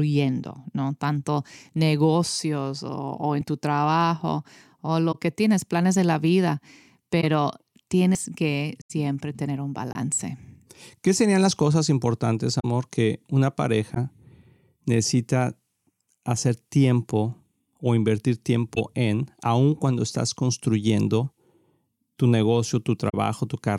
¿no? Tanto negocios o, o, en tu trabajo o lo que tienes, planes de la vida, pero tienes que siempre tener un balance. ¿Qué serían las cosas importantes, amor, que una pareja necesita hacer tiempo o invertir tiempo en, aun cuando estás construyendo tu negocio, tu trabajo, tu